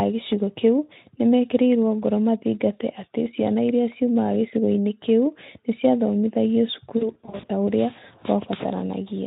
gĩcigo kĩu nĩ meekĩrirũo ngoro mathingate atĩ ciana iria ciumaga gĩcigo-inĩ kĩu nĩ ciathomithagio cukuru o ta ũrĩa kwabataranagia.